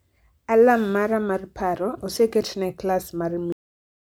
Alarm mara mar paro oseket ne klas mar